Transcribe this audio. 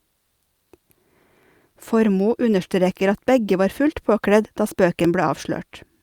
Formoe understreker at begge var fullt påkledd da spøken ble avslørt.